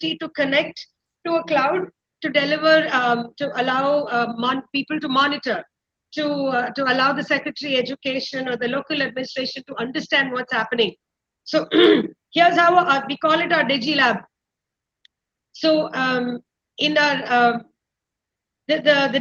to connect to a cloud to deliver, um, to allow uh, people to monitor, to uh, to allow the secretary education or the local administration to understand what's happening so here's how our, we call it our digi lab. So um, in our uh, the, the,